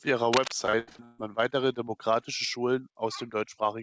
ihrer Website findet man weitere demokratische Schulen aus dem deutschsprachigen